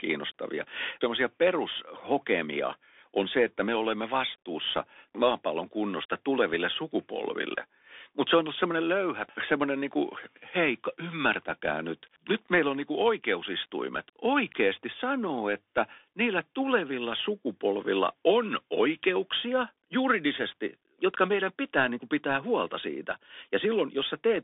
kiinnostavia. Sellaisia perushokemia on se, että me olemme vastuussa maapallon kunnosta tuleville sukupolville – mutta se on ollut semmoinen löyhä, semmoinen niinku, hei, ymmärtäkää nyt. Nyt meillä on niinku oikeusistuimet. Oikeasti sanoo, että niillä tulevilla sukupolvilla on oikeuksia juridisesti jotka meidän pitää niin kuin pitää huolta siitä. Ja silloin, jos sä teet